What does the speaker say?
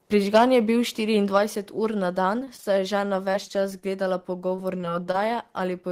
Prižgan je bil štiriindvajset ur na dan, saj je žena ves čas gledala pogovorne oddaje ali